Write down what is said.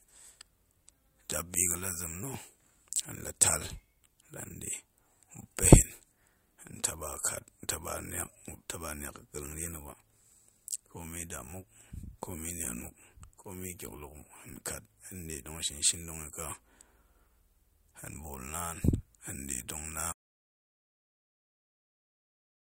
ntiem-jabbi ga̱la zem lu hen la tab, lanɗe, muop pa̱ hen, hen taɓa kat hen taɓa niang muop taɓa niak ga kelleng ɗie na̱ ba, ko mi dam muk, ko mi niam muk, komi tyoklok muk, hen kat, hen nɗe tong shin shinɗong yi ka, hen ɓool naan, hen nɗe tong na ga̱ɗe